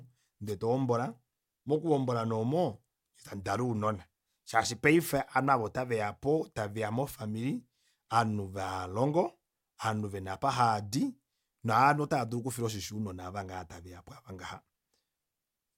ndee tohombola mokuhombola nee omo tamu dala ounona shaashi paife ovanhu aava ota veyapo taveya mofamili ovanhu vaa havalongo ovanhu vena apa havadi novanhu otava dulu okufilwa oshisho ounona ava ngaha taveyapo ava ngaha